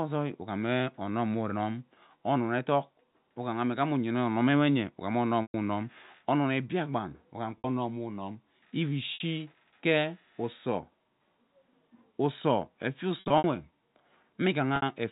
ozoi ugham onun we unum onum edok we ighayene me uyina edok awe onun e Biakpen ughen agba onun we unun ivi ke uso, uso efia uso uwe mmigha efia